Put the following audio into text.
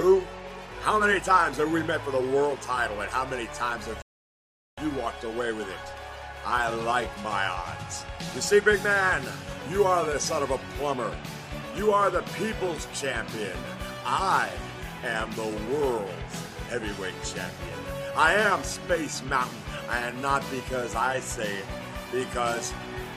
who? How many times have we met for the world title and how many times have you walked away with it? I like my odds. You see, big man, you are the son of a plumber. You are the people's champion. I am the world's heavyweight champion. I am Space Mountain, and not because I say it, because